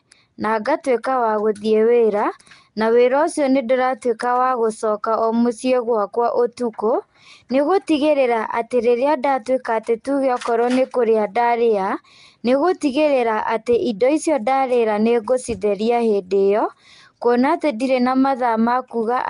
na ngatwĩka wa gũthiĩ wĩra, na wĩra ũcio nĩndĩratwĩka wa gũcoka o mũciĩ gwakwa ũtukũ, nĩgũtigĩrĩra atĩ rĩrĩa ndatwĩka atĩ tuge nĩ kũrĩa ndarĩa, nĩgũtigĩrĩra atĩ indo icio ndarĩra nĩngũcitheria hĩndĩ ĩyo, kuona atĩ ndirĩ na mathaa makuga